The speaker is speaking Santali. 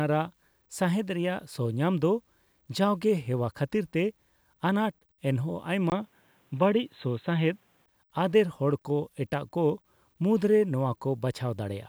ᱟᱯᱱᱟᱨᱟᱜ ᱥᱟᱸᱦᱮᱫ ᱨᱮᱭᱟᱜ ᱥᱚ ᱧᱟᱢᱫᱚ ᱡᱟᱣᱜᱮ ᱦᱮᱣᱟ ᱠᱷᱟᱹᱛᱤᱨᱛᱮ ᱟᱱᱟᱴ, ᱮᱱᱦᱚᱸ ᱟᱭᱢᱟ ᱵᱟᱹᱲᱤᱡ ᱥᱚ ᱥᱟᱸᱦᱮᱫ ᱟᱫᱮᱨ ᱦᱚᱲᱠᱚ ᱮᱴᱟᱜᱠᱚ ᱢᱩᱫᱽᱨᱮ ᱱᱚᱣᱟ ᱠᱚ ᱵᱟᱪᱷᱟᱣ ᱫᱟᱲᱮᱭᱟᱜ